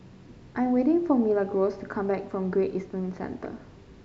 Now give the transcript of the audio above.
I'm waiting for Milagros to come back from Great Eastern Centre